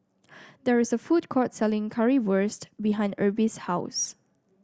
there is a food court selling Currywurst behind Erby's house